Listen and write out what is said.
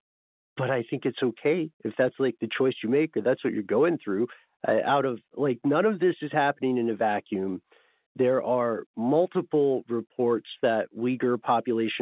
but I think it's okay if that's like the choice you make or that's what you're going through uh, out of like none of this is happening in a vacuum. There are multiple reports that Uyghur populations